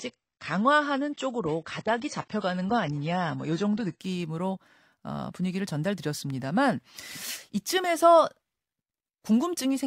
이제 강화하는 쪽으로 가닥이 잡혀가는 거 아니냐, 뭐 요 정도 느낌으로 어, 분위기를 전달드렸습니다만 이쯤에서 궁금증이